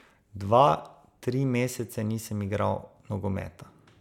Dva, tri mesece nisem igral nogometa.